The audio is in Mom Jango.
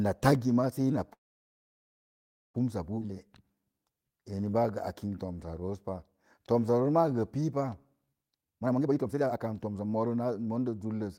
na tagə ma sei in pumsa pu telle eni maa akinik tomsa roos pa tomsa roos maa gə pi pa. mona mangə ii toms sei a kamb tomsa monde zulles